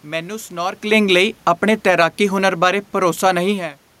ਮੈਨੂੰ ਸਨੌਰਕਲਿੰਗ ਲਈ ਆਪਣੇ ਤੈਰਾਕੀ ਹੁਨਰ ਬਾਰੇ ਭਰੋਸਾ ਨਹੀਂ ਹੈ।